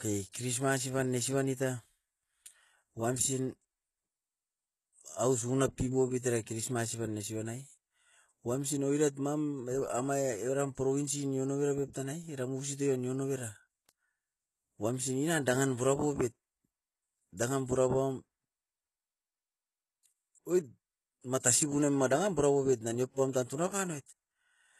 Oke, christmas iban nesiban neta wamsin aus unat pipobit era christmas iban ne sibanai, wamsin oirat mam mai o ama ia oiram porowins sin ion avera pep tanai eram muisitoi oniovera. Wamsin inan dangan purapobit, dangam pura puam oit matasi bunam madangam purauobiot nan iopam tan tunabanoit,